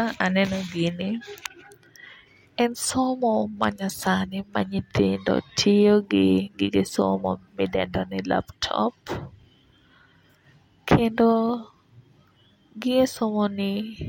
ka aneno gini en somo ma nyasani ma nyithindo tiyo gi gige somo midendo ni laptop. Kendo gi e somo ni